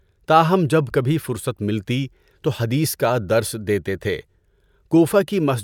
تاہم جب کبھی فرصت ملتی تو حدیث کا درس دیتے تھے۔ کوفہ کی